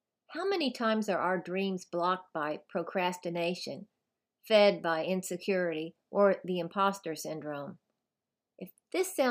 How many times are our dreams blocked by procrastination, fed by insecurity, or the imposter syndrome? If this sounds